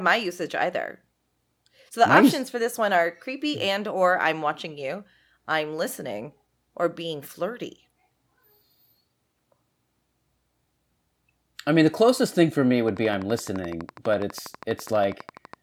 my usage either. So the my options us- for this one are creepy and or I'm watching you, I'm listening, or being flirty. I mean, the closest thing for me would be I'm listening, but it's it's like